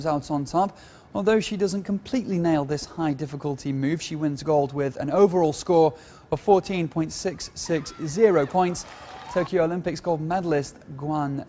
out on top. Although she doesn't completely nail this high difficulty move, she wins gold with an overall score of 14.660 points. Tokyo Olympics gold medalist Guan